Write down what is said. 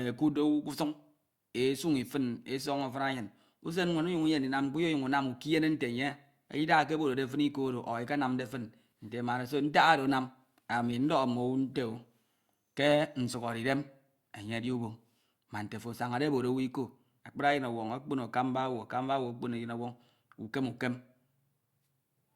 ekuadde owu ke usuñ e suñi fin, e sọñọ fin anyin. Usen nwen unyuñ ujem ndinam mkpo lyenam ukiene nte enye e de ekeborode fin iko oro e kensmde fin nte e- made, seo ntak oro anam ami ndọhọ mme owu nte ke nsukhoridem enye edi uboro owu iko. Akpri eyun ọuwọñ okpono eyinọwọñ ukem ukem ukem.